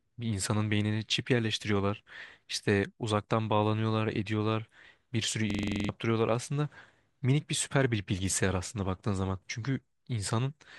bir insanın beynine çip yerleştiriyorlar. İşte uzaktan bağlanıyorlar, ediyorlar. Bir sürü yaptırıyorlar. Aslında minik bir süper bir bilgisayar aslında baktığın zaman. Çünkü insanını